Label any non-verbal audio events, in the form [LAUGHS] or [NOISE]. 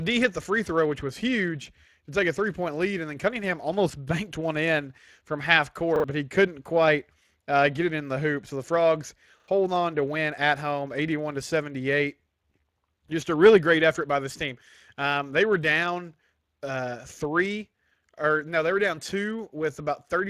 LeDee hit the free throw, which was huge to take a three point lead, and then Cunningham almost [LAUGHS] banked one in from half court, but he couldn't quite uh, get it in the hoop. So the Frogs hold on to win at home, 81 to 78. Just a really great effort by this team. Um, they were down uh, three, or no, they were down two with about 30